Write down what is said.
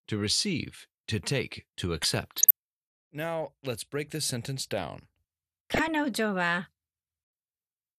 to receive, to take, to accept. Now let's break this sentence down. 彼女は